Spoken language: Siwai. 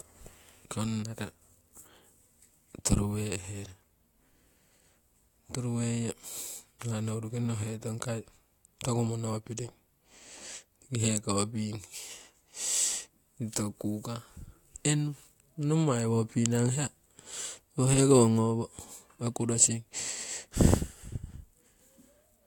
konnaro turuwe'he rong turuweiyo, nawa' nouruki noh hetong kai toku monopiring tiki hekowo ping toku kukah nawa'